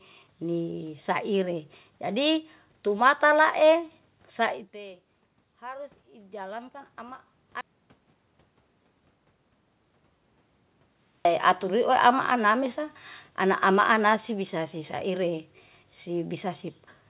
ni saire. Jadi tumata lae saite harus ijalankan ama ite atur ama ana mehsa ana ama anasi bisa sisaire, si bisa si